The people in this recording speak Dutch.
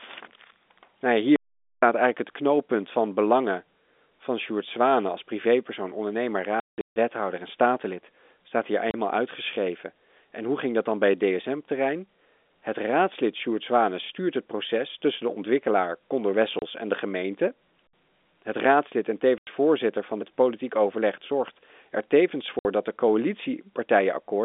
Nou, hier, staat eigenlijk het knooppunt van belangen van Sjoerd Zwanen als privépersoon, ondernemer, raadslid, wethouder en statenlid staat hier eenmaal uitgeschreven. En hoe ging dat dan bij het DSM-terrein? Het raadslid Sjoerd Zwane stuurt het proces tussen de ontwikkelaar Condor Wessels en de gemeente. Het raadslid en tevens voorzitter van het politiek overleg zorgt er tevens voor dat de coalitiepartijen akkoord